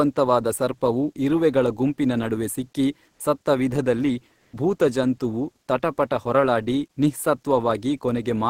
ಬಲವಂತವಾದ ಸರ್ಪವು ಇರುವೆಗಳ ಗುಂಪಿನ ನಡುವೆ ಸಿಕ್ಕಿ ಸತ್ತವಿಧದಲ್ಲಿ ಭೂತಜಂತುವು ತಟಪಟ ಹೊರಳಾಡಿ ನಿಃಸತ್ವವಾಗಿ ಕೊನೆಗೆ